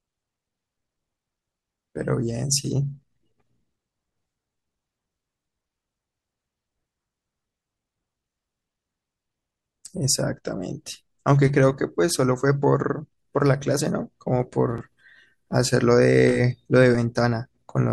pero bien, sí. Exactamente. Aunque creo que pues solo fue por, por la clase, ¿no? Como por hacer lo de, lo de ventana con